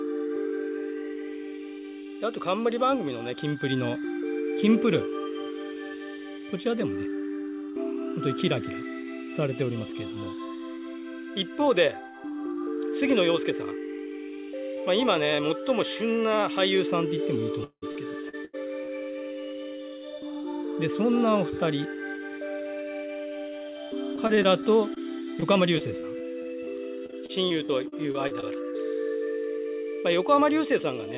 あと、冠番組のね、キンプリの、キンプル。こちらでもね、本当にキラキラされておりますけれども。一方で杉野遥亮さん、まあ、今ね最も旬な俳優さんって言ってもいいと思うんですけどでそんなお二人彼らと横浜流星さん親友という間柄、まあ、横浜流星さんがね